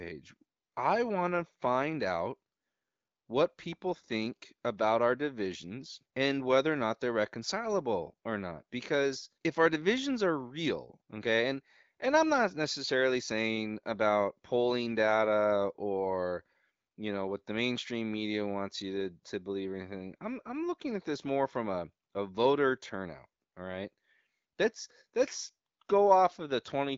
page. I want to find out what people think about our divisions and whether or not they're reconcilable or not. Because if our divisions are real, okay, and and I'm not necessarily saying about polling data or you know what the mainstream media wants you to, to believe or anything. I'm I'm looking at this more from a, a voter turnout. All right. That's that's go off of the 2020.